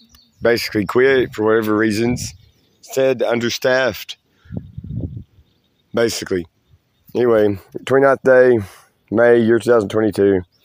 basically quit for whatever reasons. Said understaffed basically. Anyway, 29th day, May, year 2022.